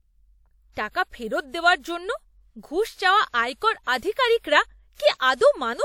টাকা ফেরত দেওয়ার জন্য ঘুষ চাওয়া আয়কর আধিকারিকরা কি আদৌ মানুষ